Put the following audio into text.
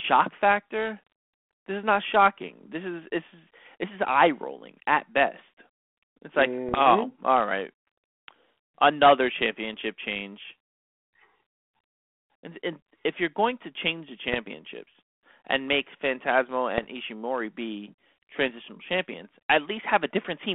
shock factor? This is not shocking. This is this is this is eye rolling at best. It's like, oh, mm-hmm. oh, all right another championship change. And, and if you're going to change the championships and make Phantasmo and Ishimori be transitional champions, at least have a different team